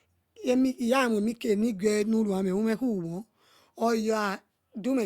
kemi lysknemikere if nigue nuruame or iyor ha dumeguere